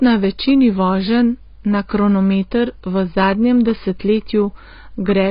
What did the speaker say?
na večini voženj na kronometer v zadnjem desetletju,